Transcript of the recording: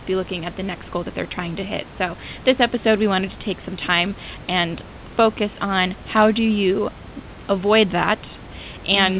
be looking at the next goal that they're trying to hit. So this episode we wanted to take some time and focus on how do you avoid that and